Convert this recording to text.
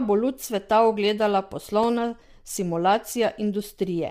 bo luč sveta ugledala poslovna simulacija industrije.